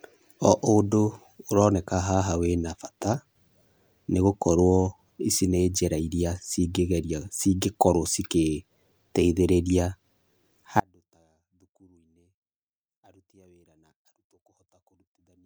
O ũndũ ũroneka haha wĩna bata, nĩgũkorwo ici nĩ njĩra iria cingĩgeria cingĩkorwo cikĩgeithĩrĩria handũ ta thukuru-inĩ aruti a wĩra na artwo kũhota kũrutithania